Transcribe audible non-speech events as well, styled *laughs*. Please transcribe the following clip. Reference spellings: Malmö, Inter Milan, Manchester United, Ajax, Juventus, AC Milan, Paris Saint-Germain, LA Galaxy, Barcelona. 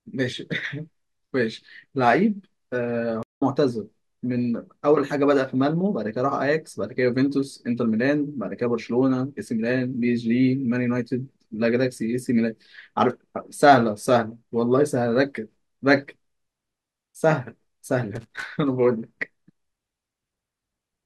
ماشي *laughs* ماشي لعيب آه هو معتزل من اول حاجه بدأ في مالمو بعد كده راح اياكس بعد كده يوفنتوس انتر ميلان بعد كده برشلونه اي سي ميلان بي اس جي مان يونايتد لا جالاكسي اي سي ميلان عارف سهله سهله والله سهله ركز ركز سهله سهله *laughs* انا بقول لك